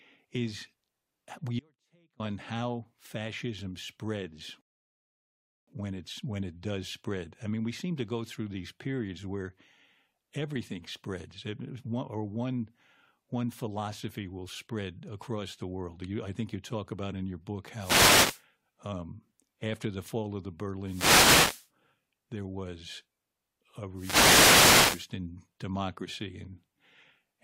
is your on how fascism spreads when it's when it does spread. I mean, we seem to go through these periods where everything spreads, one, or one one philosophy will spread across the world. You, I think you talk about in your book how um, after the fall of the Berlin Wall, there was a resurgent interest in democracy and